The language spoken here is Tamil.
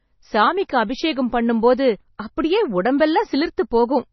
சாமிக்கு அபிஷேகம் பண்ணும் போது அப்படியே உடம்பெல்லாம் சிலிர்த்து போகும்